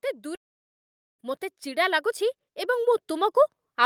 ଦୂରେଇ ମୋତେ ଚିଡ଼ା ଲାଗୁଛି, ଏବଂ ମୁଁ ତୁମକୁ